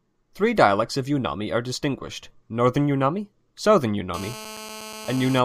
Three dialects of Unami are distinguished: Northern Unami, Southern Unami, and